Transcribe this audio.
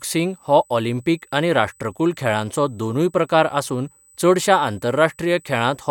boxing हो Olympic आनी राष्ट्रकुल खेळांचो दोनूय प्रकार आसून चडशा आंतरराश्ट्रीय खेळांत